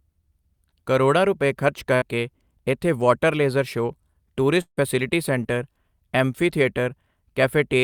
ਕਰੋੜਾਂ ਰੁਪਏ ਖਰਚ ਕਰਕੇ ਇੱਥੇ water laser show, tourist facility centre, amphitheatre, cafeteria